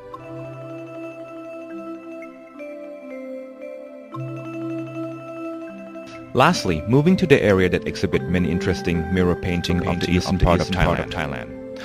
Lastly, moving to the area that exhibit many interesting mural painting of the eastern part of Thailand.